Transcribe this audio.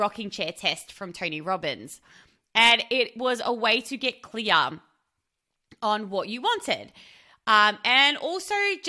rocking chair test from Tony Robbins. And it was a way to get clear on what you wanted. Um, and also